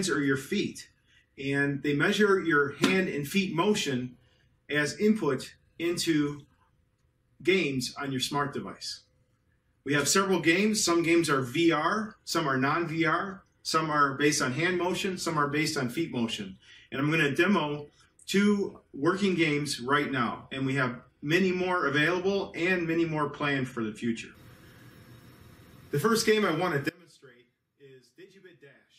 or your feet, and they measure your hand and feet motion as input into games on your smart device. We have several games. Some games are VR, some are non VR, some are based on hand motion, some are based on feet motion. And I'm going to demo two working games right now. And we have many more available and many more planned for the future. The first game I want to